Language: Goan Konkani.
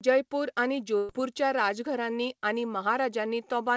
जयपूर आनी जोधपूरच्या राजघरांनी आनी महाराजांनी तो